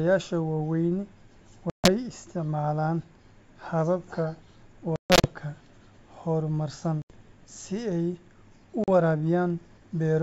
waaweyni isticmaalaan hababka waraabka horumarsan si ay u waraabiyaan beero